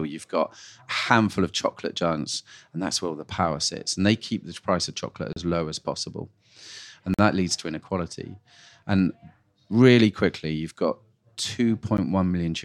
you've got a handful of chocolate giants, and that's where all the power sits. And they keep the price of chocolate as low as possible. And that leads to inequality. And really quickly, you've got 2.1 million